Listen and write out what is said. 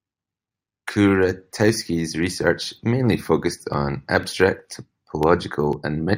Kuratowski's research mainly focused on abstract topological and